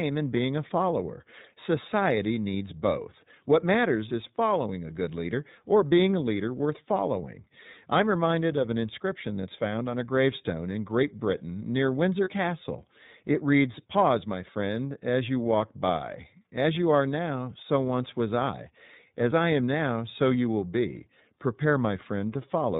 in being a follower. Society needs both. What matters is following a good leader or being a leader worth following. I'm reminded of an inscription that's found on a gravestone in Great Britain near Windsor Castle. It reads, Pause, my friend, as you walk by. As you are now, so once was I. As I am now, so you will be. Prepare my friend to follow